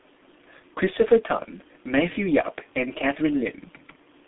Christopher Tan Matthew Yap and Catherine Lim